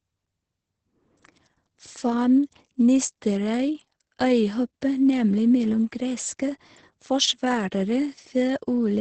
Van Nistelrooy øyhoppet nemlig mellom greske forsvarere, før Ole